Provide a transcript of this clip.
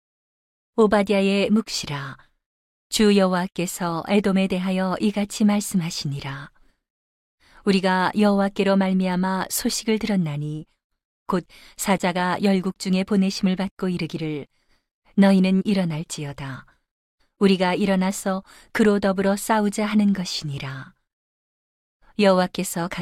오바디아의 묵시라. 주 여호와께서 에돔에 대하여 이같이 말씀하시니라. 우리가 여호와께로 말미암아 소식을 들었나니 곧 사자가 열국 중에 보내심을 받고 이르기를 너희는 일어날지어다. 우리가 일어나서 그로 더불어 싸우자 하는 것이니라. 여호와께서